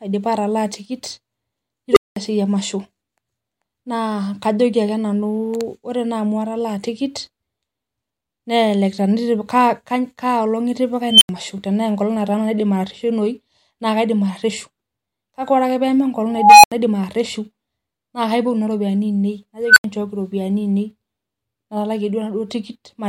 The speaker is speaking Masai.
aidipa atalaa tikit, nitoki aitasheyie emasho naa kajoki ake nanuu, ore naa amu atalaa tikit, kaa olong itipika masho, tenaa enkolong', taa naidim atareshunoyu, naa kaidim atareshu. kake ore ake pee menkolong. naidim atareshu, naa kaipotu Kuna ropiyiani ainei, najoki enchooki iropiyiani ainei, natalakie duoo enaduoo tikit,